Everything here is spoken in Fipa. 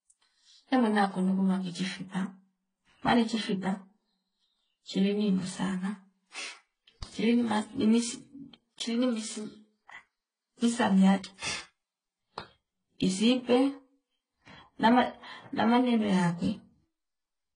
Nemwina kundu kunwa kichifipa mali chifipa chilindi nusana chilini ma mimisi chilini misim misamiati izipe nama- namaneno yakwe